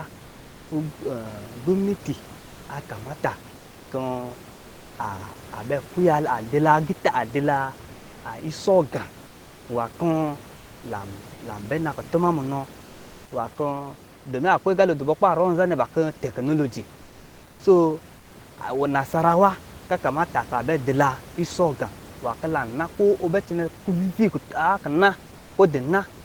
kɔ̄ gominati a kamata kɛ a a bɛ kuya la adila agiita a di la isɔɔ gā nwā kɔ̄ lan lan bɛ na kutuma munɔ nwā kɔ̄, dɔmin a kwe agalo di bɔ kuba rɔ nzanɛ ba kɔ̄ tɛkɔnologi, soo wɔ nasara wa kaa kamata ka bɛ di la isɔɔ gā nwā ki lan na ko ɔ bɛ cɛnɛ a kina kɔ̄ di na